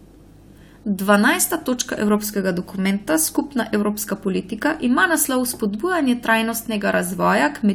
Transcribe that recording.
Dvanajsta točka evropskega dokumenta Skupna evropska politika ima naslov Spodbujanje trajnostnega razvoja